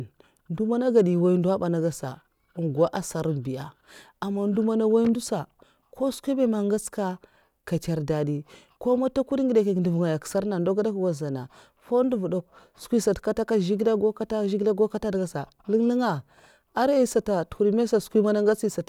ndo man'ah gada èh nwoy ndo ba nagadasa un gau asarayn biya aman ndo mana nwoya ndo'sa nko asaran mèmè ngèktsa'nga nkè ntuirè dadi ko matakwan ngèdè nkè nduv; ngaya nkusarnah mfwu ndèv dè'kw skwisata nkata nkata zhègilè ngau dè kw'mgau nkat zhigilè'nmgau nkatnagèda sa nduv ngaya nlèn nlènga a aranya sata tuhwud mansata skwi man ngotsèya